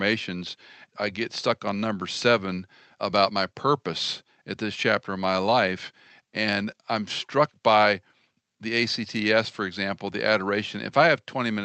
affirmations. I get stuck on number seven about my purpose at this chapter of my life. And I'm struck by the ACTS, for example, the adoration, if I have 20